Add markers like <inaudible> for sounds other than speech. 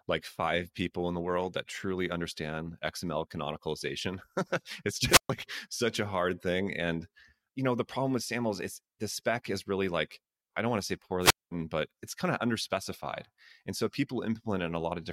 like five people in the world that truly understand XML canonicalization. <laughs> it's just like such a hard thing. And, you know, the problem with SAML is it's, the spec is really like I don't want to say poorly written, but it's kind of underspecified. And so people implement it in a lot of